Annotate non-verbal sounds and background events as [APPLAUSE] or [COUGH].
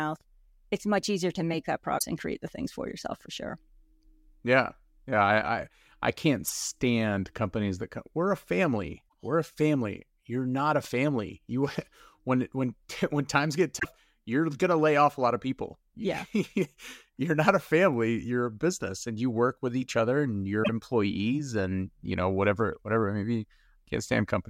mouth, it's much easier to make that progress and create the things for yourself for sure. Yeah, yeah. I, I, I can't stand companies that come. We're a family. We're a family. You're not a family. You [LAUGHS] when when [LAUGHS] when times get tough, you're going to lay off a lot of people. Yeah. [LAUGHS] you're not a family, you're a business and you work with each other and your employees and, you know, whatever, whatever Maybe Can't stand companies